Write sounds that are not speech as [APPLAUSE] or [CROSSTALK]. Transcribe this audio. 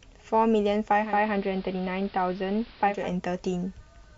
four million five hundred and thirty nine thousand five hundred and [NOISE] thirteen